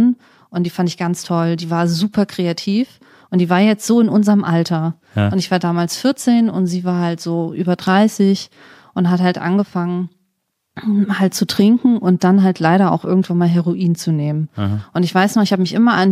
und die fand ich ganz toll. Die war super kreativ und die war jetzt so in unserem Alter. Ja. Und ich war damals 14 und sie war halt so über 30 und hat halt angefangen halt zu trinken und dann halt leider auch irgendwann mal Heroin zu nehmen. Aha. Und ich weiß noch, ich habe mich immer an